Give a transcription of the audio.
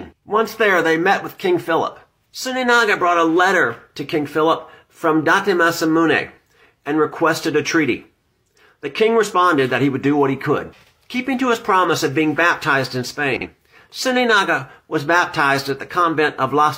Once there, they met with King Philip. Tsunenaga brought a letter to King Philip from Date Masamune and requested a treaty. The king responded that he would do what he could, keeping to his promise of being baptized in Spain. Tsunenaga was baptized at the convent of Las